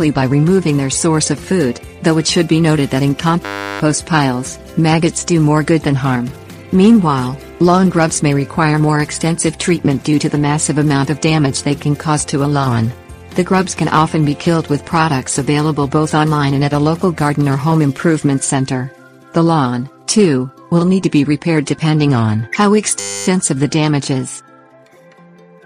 by removing their source of food, though it should be noted that in compost piles, maggots do more good than harm. Meanwhile, lawn grubs may require more extensive treatment due to the massive amount of damage they can cause to a lawn. The grubs can often be killed with products available both online and at a local garden or home improvement center. The lawn, too, will need to be repaired depending on how extensive the damage is.